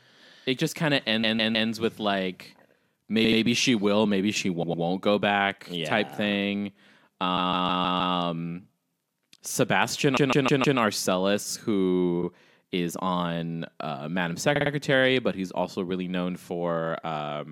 it just kind of ends with like maybe she will, maybe she won't go back yeah. type thing. Um, Sebastian Arcelus, who is on uh, Madam Secretary, but he's also really known for um,